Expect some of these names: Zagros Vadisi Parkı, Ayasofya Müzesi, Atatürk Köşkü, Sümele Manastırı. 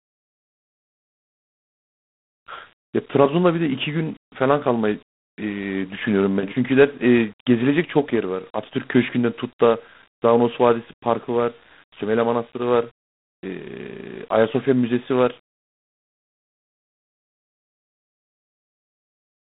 Ya Trabzon'da bir de iki gün falan kalmayı e, düşünüyorum ben. Çünkü ders e, gezilecek çok yer var. Atatürk Köşkü'nden tut da Zagros Vadisi Parkı var. Sümele Manastırı var. E, Ayasofya Müzesi var.